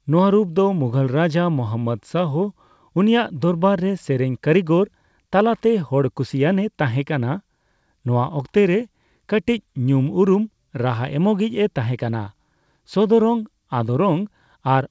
ᱱᱚᱣᱟ ᱨᱩᱯᱫᱚ ᱢᱩᱜᱷᱚᱞ ᱨᱟᱡᱟ ᱢᱚᱦᱚᱢᱢᱚᱫ ᱥᱟᱦᱚ ᱩᱱᱤᱭᱟᱜ ᱫᱚᱨᱵᱟᱨ ᱨᱮ ᱥᱮᱨᱮᱧ ᱠᱟᱹᱨᱤᱜᱚᱨ ᱛᱟᱞᱟᱛᱮ ᱦᱚᱲᱠᱩᱥᱤᱭᱟᱱᱮ ᱛᱟᱦᱮᱸ ᱠᱟᱱᱟ, ᱱᱚᱣᱟ ᱚᱠᱛᱮ ᱨᱮ ᱠᱟᱴᱤᱪ ᱧᱩᱢ ᱩᱨᱩᱢ ᱨᱟᱦᱟ ᱮᱢᱚᱜᱤᱡᱼᱮ ᱛᱟᱦᱮᱸ ᱠᱟᱱᱟ ᱥᱚᱫᱚᱨᱚᱝ, ᱟᱫᱚᱨᱚᱝ ᱟᱨ